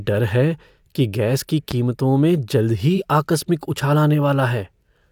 डर है कि गैस की कीमतों में जल्द ही आकस्मिक उछाल आने वाला है।